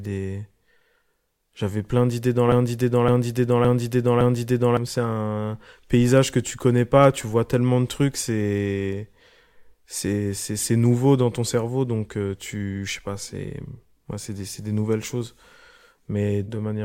des j'avais plein d'idées dans la Comme c'est un paysage que tu connais pas, tu vois tellement de trucs, c'est c'est c'est nouveau dans ton cerveau, donc euh, tu je sais pas, c'est moi c'est des c'est des nouvelles choses, mais de manière